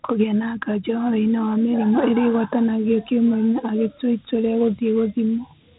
kũgĩa na nganja ũhoroinĩ wa mĩrĩmu ĩrĩa ĩgwatanagĩo kimwĩrĩ na agĩtua itua rĩa gũthiĩ gũthimwo